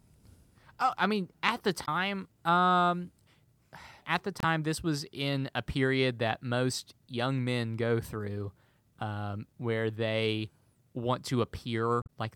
Oh, I mean, at the time, um, at the time, this was in a period that most young men go through, um, where they want to appear like